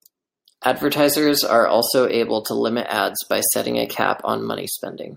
Advertisers are also able to limit ads by setting a cap on money-spending.